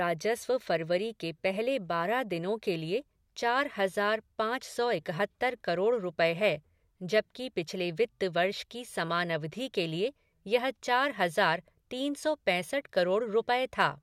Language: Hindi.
राजस्व फरवरी के पहले बारह दिनों के लिए चार हजार पाँच सौ इकहत्तर करोड़ रुपये है, जबकि पिछले वित्त वर्ष की समान अवधि के लिए यह चार हजार तीन सौ पैसठ करोड़ रुपये था।